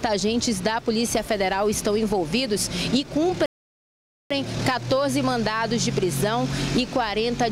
agentes da Polícia Federal estão envolvidos e cumprem 14 mandados de prisão e 40